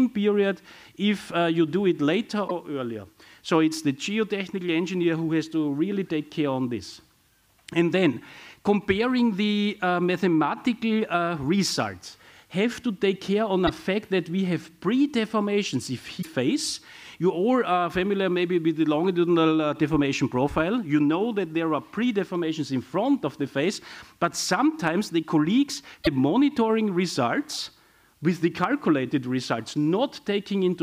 period if uh, you do it later or earlier. So it's the geotechnical engineer who has to really take care on this. And then comparing the uh, mathematical results have to take care on the fact that we have pre-deformations. If face, you all are uh, familiar maybe with the longitudinal uh, deformation profile. You know that there are pre-deformations in front of the face, but sometimes the colleagues the monitoring results with the calculated results, not taking into